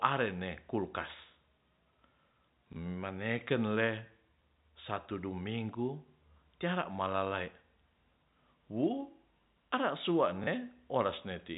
arene kulkas maneken le satu dominggu tea malalae wu ara euane oras ne ti